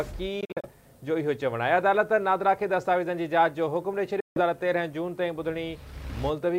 वकील जो इहो चवणु आहे अदालत नादरा खे दस्तावेज़नि जी जांच जो हुकुमु ॾेई छॾियो अदालत तेरहें जून ताईं ॿुधणी मुलतवी